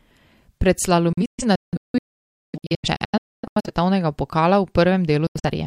Pred slalomisti na divjih vodah je še ena tekma svetovnega pokala v prvem delu serije.